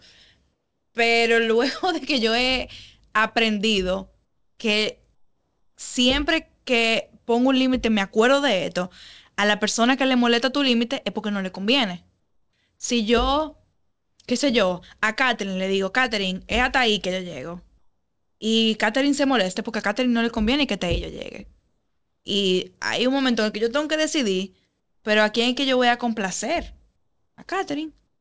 Pero luego de que yo he aprendido que siempre que pongo un límite, me acuerdo de esto, a la persona que le molesta tu límite es porque no le conviene. Si yo, qué sé yo, a Katherine le digo, Katherine, es hasta ahí que yo llego. Y Katherine se molesta porque a Katherine no le conviene que hasta ahí yo llegue. Y hay un momento en el que yo tengo que decidir, pero ¿a quién es que yo voy a complacer? ¿A Catherine